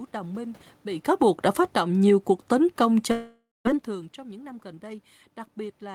đồng minh bị cáo buộc đã phát động nhiều cuộc tấn công chống dân thường trong những năm gần đây, đặc biệt là